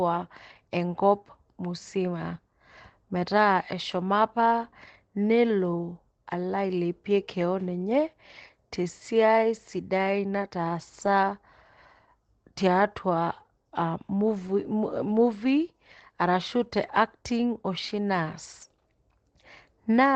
enkop musima metaa eshomo apa nelo ailepie keon emye tesiaia sidai nataasa tiatua movie arashu te acting oshi naas na